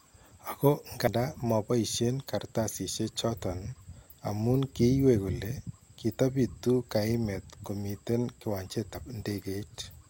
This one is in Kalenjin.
Ako nkandaa maboyisyeen kartasisyeek choton amuun kiiywei kole kitabituu kaimeet komiten kiwancheetab ndekeit